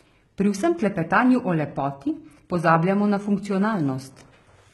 Pri vsem klepetanju o lepoti pozabljamo na funkcionalnost.